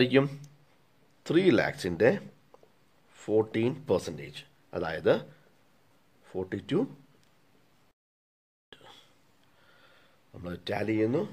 ആയിരിക്കും ത്രീ ലാക്സിൻ്റെ fourteen percentage അതായത് ഫോർട്ടി ടു നമ്മൾ ടാലി ചെയ്യുന്നു